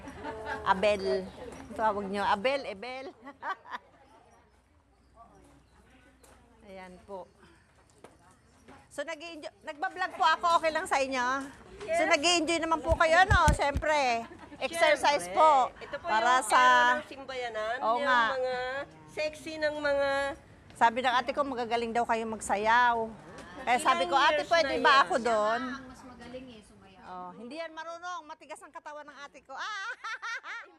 Abel. Tawag nyo. Abel, Ebel. Ayan po. So nag enjoy nagba-vlog po ako, okay lang sa inyo? So nag enjoy naman po kayo, no? Siyempre, exercise po. Ito po para yung sa... Ano, simbayanan, Oo yung nga. mga sexy ng mga... Sabi ng ate ko, magagaling daw kayo magsayaw. Eh sabi ko, ate, pwede ba ako doon? Ang mas magaling eh, sumayaw. Oh, hindi yan marunong. Matigas ang katawan ng ate ko. Ah!